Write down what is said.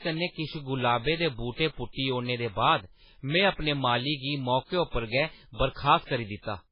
कन्नै किश गुलाबै दे बूह्‌टे पुट्टी ओड़ने दे बाद में अपने माली गी मौके उप्पर गै बर्खास्त करी दित्ता।